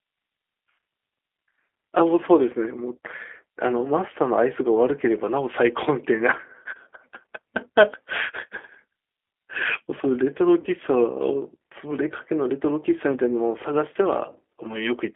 あ、もうそうですね。もう、あの、マスターのアイスが悪ければなお最高みたいな。そういうレトロ喫茶を、潰れかけのレトロ喫茶みたいなのを探しては、もうよく行っ